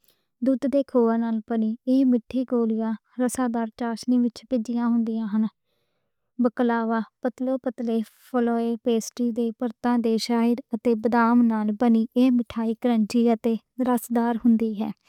دودھ دے کھوئے نال بنیا، نال پانی۔ بقلاوہ، پتلے پتلے فیلو پیسٹری دے پتے، تے بادام نال، ایہ مٹھائی کرنچی تے رس دار ہوندی ہے۔